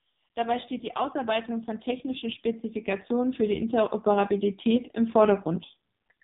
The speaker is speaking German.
Dabei steht die Ausarbeitung von technischen Spezifikationen für die Interoperabilität im Vordergrund.